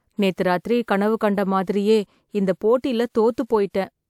நேத்து ராத்திரி கனவு கண்ட மாதிரியே இந்த போட்டில தோத்து போய்ட்டேன்.